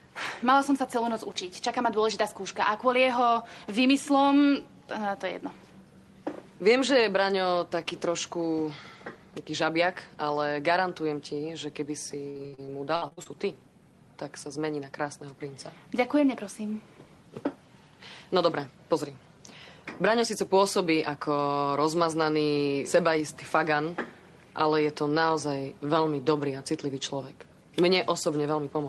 Mala som sa celú noc učiť. Čaká ma dôležitá skúška. A kvôli jeho vymyslom... Eh, to je jedno. Viem, že je Braňo taký trošku taký žabiak, ale garantujem ti, že keby si mu dala pusu ty, tak sa zmení na krásneho princa. Ďakujem, neprosím. No dobre, pozri. Braňo síce pôsobí ako rozmaznaný, sebaistý fagan, ale je to naozaj veľmi dobrý a citlivý človek. Mne osobne veľmi